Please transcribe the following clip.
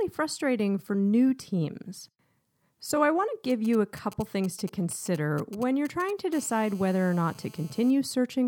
frustrating for new teams. So, I want to give you a couple things to consider when you're trying to decide whether or not to continue searching